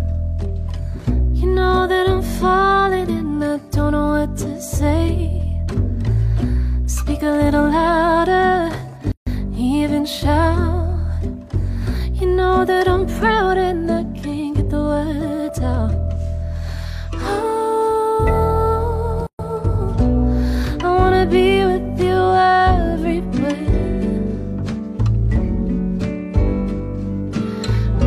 You know that I'm falling and I don't know what to say. Speak a little louder, even shout. You know that I'm proud